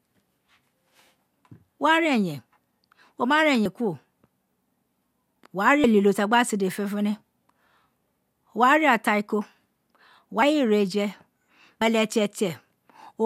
wo wa ra ẹyẹn, wo má ra ẹyẹn kuro wó wá ea wlilo ta gba se dede fẹnẹfẹnẹ, wo wa ra ataiko wo ra igberefẹ bẹlẹtẹte,